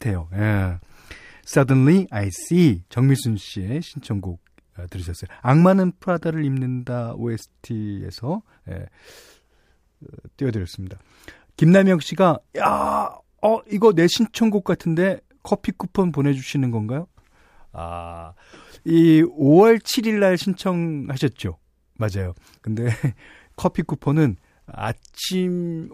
비슷해요. 예. Suddenly I See 정미순 씨의 신청곡 어, 들으셨어요. 악마는 프라다를 입는다 OST에서 예, 어, 띄워드렸습니다. 김남영 씨가 야, 어 이거 내 신청곡 같은데 커피 쿠폰 보내주시는 건가요? 아, 이 5월 7일 날 신청하셨죠? 맞아요. 근데 커피 쿠폰은 아침